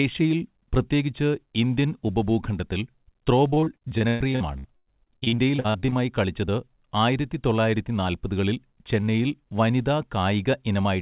ഏഷ്യയിൽ, പ്രത്യേകിച്ച് ഇന്ത്യൻ ഉപഭൂഖണ്ഡത്തിൽ, ത്രോബോൾ ജനപ്രിയമാണ്, ഇന്ത്യയിൽ ആദ്യമായി കളിച്ചത് ആയിരത്തിതൊള്ളായിരത്തിനാല്പതുകളിൽ ചെന്നൈയിൽ വനിതാ കായിക ഇനമായിട്ടാണ്.